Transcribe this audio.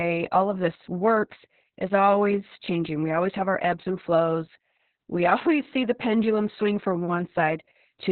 way all of this works is always changing. We always have our ebbs and flows. We always see the pendulum swing from one side to